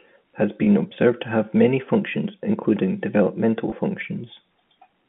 has been observed to have many functions including developmental functions.